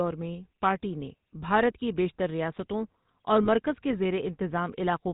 دور میں پارٹی نے بھارت کی بیشتر ریاستوں اور مرکز کے زیر انتظام علاقوں